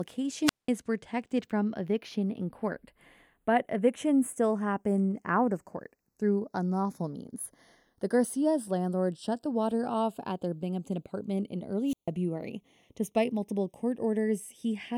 application is protected from eviction in court. But evictions still happen out of court through unlawful means. The Garcias landlord shut the water off at their Binghamton apartment in early February. Despite multiple court orders, he hasn't